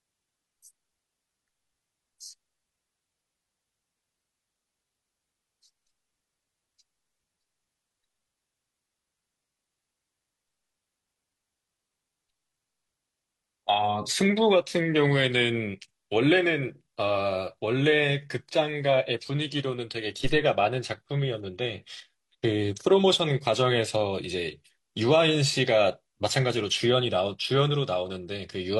아, 승부 같은 경우에는, 원래는, 아, 원래 극장가의 분위기로는 되게 기대가 많은 작품이었는데, 그 프로모션 과정에서 이제 유아인 씨가 마찬가지로 주연이 나오, 주연으로 나오는데, 그